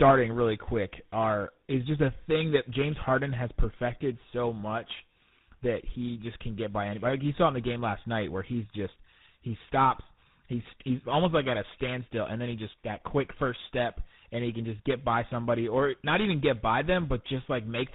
starting really quick are is just a thing that James Harden has perfected so much that he just can get by anybody. Like you saw in the game last night where he's just he stops. He's he's almost like at a standstill, and then he just that quick first step, and he can just get by somebody, or not even get by them, but just like make